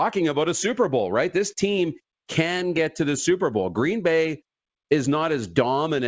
talking about a Super Bowl, right? This team can get to the Super Bowl. Green Bay is not as dominant